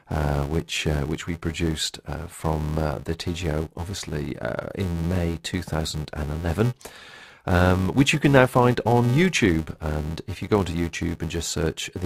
uh, which uh, which we produced uh, from uh, the TGO, obviously uh, in May 2011. Um, which you can now find on YouTube. And if you go onto YouTube and just search The